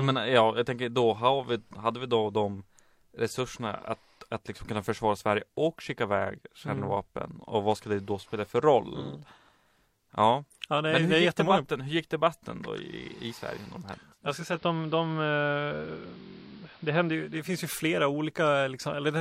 menar ja jag tänker då har vi Hade vi då de resurserna att att liksom kunna försvara Sverige och skicka iväg mm. kärnvapen mm. och vad ska det då spela för roll? Mm. Ja Ja, det, Men hur, det gick debatten, hur gick debatten då i, i Sverige? de här? Jag ska säga att de, de eh, det, ju, det finns ju flera olika, liksom, eller det